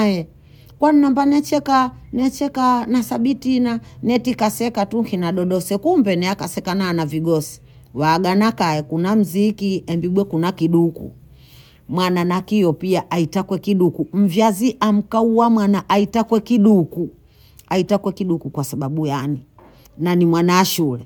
kwani necheka necheka na thabiti na netika seka na dodose kumbe naesekana na vigosi, waagana kaya kuna mziki igwe kuna kiduku mwana na kio nae aita kwa kiduku mvyazi akaua mwana aita kwa kiduku aita kwa kiduku kwa sababu yani na ni mwanaashule